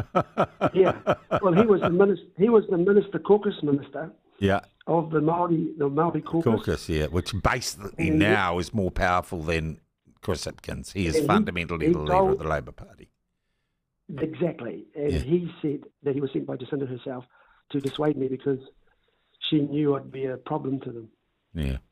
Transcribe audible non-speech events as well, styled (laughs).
(laughs) yeah, well, he was the minister. He was the minister, caucus minister. Yeah. Of the Maori, the Maori caucus. Caucus, yeah, which basically and now yeah. is more powerful than Chris Hipkins. He is fundamentally he the leader of the Labour Party. Exactly. And yeah. he said that he was sent by Jacinda herself to dissuade me because she knew I'd be a problem to them. Yeah.